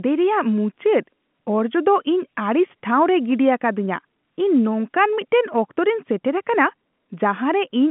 ᱨᱮᱭᱟᱜ ᱢᱩᱪᱟᱹᱫ ᱚᱨᱡᱚ ᱫᱚ ᱤᱧ ᱟᱹᱲᱤᱥ ᱴᱷᱟᱶ ᱨᱮᱭ ᱜᱤᱰᱤ ᱟᱠᱟᱫᱤᱧᱟᱹ ᱾ ᱤᱧ ᱱᱚᱝᱠᱟᱱ ᱢᱤᱫᱴᱟᱝ ᱚᱠᱛᱚ ᱨᱮᱧ ᱥᱮᱴᱮᱨ ᱟᱠᱟᱱᱟ ᱡᱟᱦᱟᱨᱮ ᱤᱧ